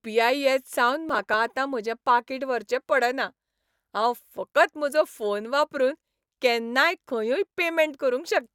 P. I. येतसावन म्हाका आतां म्हजें पाकीट व्हरचें पडना. हांव फकत म्हजो फोन वापरून केन्नाय खंयूय पेमॅन्ट करूंक शकतां.